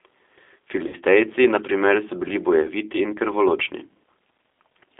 Filistejci, na primer, so bili bojeviti in krvoločni.